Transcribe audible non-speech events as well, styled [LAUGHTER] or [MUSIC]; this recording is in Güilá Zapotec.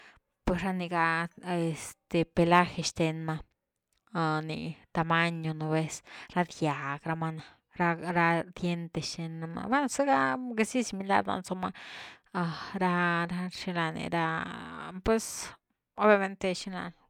pues ra ni ga este pelaje xthen rama [HESITATION] ni, tamaño nú vez ra diag r ama ná ra dientes xthen rama bueno zega [UNINTELLIGIBLE] ah ra xila ni ra pues obviamente xilan